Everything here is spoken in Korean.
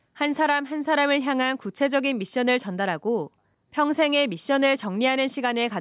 한 사람 한 사람을 향한 구체적인 미션을 전달하고 평생의 미션을 정리하는 시간을